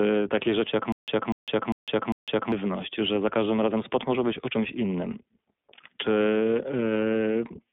czy takie rzeczy jak wariantywność, że za każdym razem spot może być o czymś innym czy